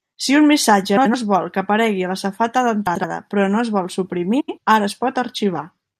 Si un missatge no es vol que aparegui a la safata d'entrada però no es vol suprimir, ara es pot arxivar.